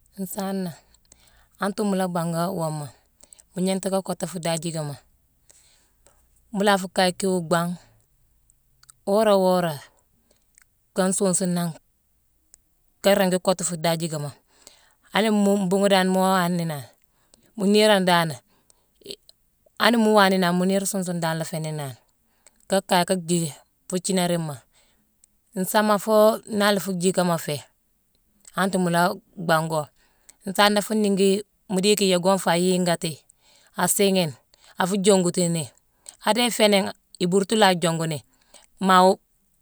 Nsaana, antere mu la bangé wooma, mu gnanghta kottu fuu dhaajiikama. Mu la fuu kaye kine wuu bhangh wora wora, kan nsuusu nangh, ka ringi kottu fuu dhaajiikama. Hani mu-mbuughune dan moo waa néé nangh, mu niirone dan né, ani mu waa néé nangh, mu niir suun- sune dan la féé néé nangh. Ka kaye ka jii fuu jiinariima. Nsaama foo nnaalé fuu jiikama nféé, antere mu la bhangh go. Nsaane fuu niighi mu diiki yéé gonfa ayiigati, asiighine, afu jongutini. Adéé féé niingh ibuurtu la jonguni. Maa-wo-agnoowwune,